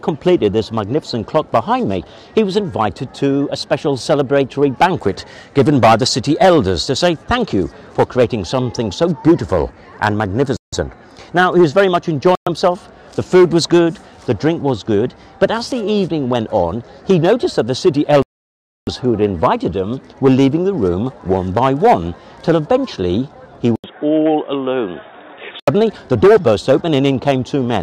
completed this magnificent clock behind me, he was invited to a special celebratory banquet given by the city elders to say thank you for creating something so beautiful and magnificent. Now, he was very much enjoying himself. The food was good, the drink was good, but as the evening went on, he noticed that the city elders who had invited him were leaving the room one by one, till eventually he was all alone. Suddenly, the door burst open and in came two men,